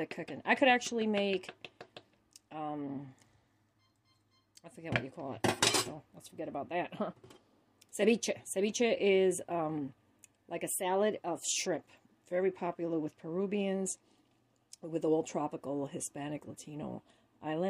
cooking. I could actually make, um, I forget what you call it. So oh, let's forget about that, huh? Ceviche. Ceviche is um, like a salad of shrimp. Very popular with Peruvians with all tropical Hispanic Latino